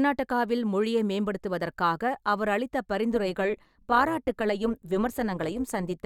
கர்நாடகாவில் மொழியை மேம்படுத்துவதற்காக அவர் அளித்த பரிந்துரைகள் பாராட்டுக்களையும் விமர்சனங்களையும் சந்தித்தன.